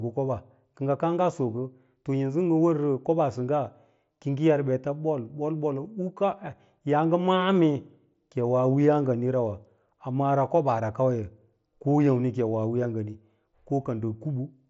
kobaa kɚ ngɚ kàà sokɚ to yau ngɚ wɚrsɚ koɓaasɚngga ki yi yar ɓeta ɓol-ɓol-ɓol-ɓol u ka yaa ngɚ ma’à mee kɚi woa wiiyaa ngnirawaa mara koɓaara kawai koyàmni ki yi woa wiiyaa ngani ko ka ndɚ kubu,